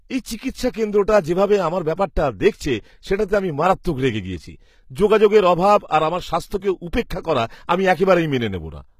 এই চিকিৎসা কেন্দ্রটা যেভাবে আমার ব্যাপারটা দেখেছে সেটাতে আমি মারাত্মক রেগে গিয়েছি। যোগাযোগের অভাব আর আমার স্বাস্থ্যকে উপেক্ষা করা আমি একেবারেই মেনে নেব না।